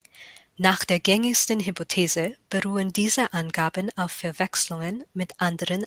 Nach der gängigsten Hypothese beruhen diese Angaben auf Verwechslungen mit anderen